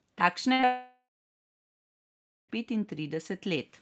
Takšnega petintrideset let.